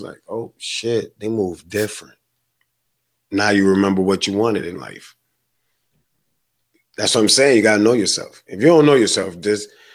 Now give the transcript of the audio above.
like, oh shit, they move different. Now you remember what you wanted in life. That's what I'm saying. You gotta know yourself. If you don't know yourself, this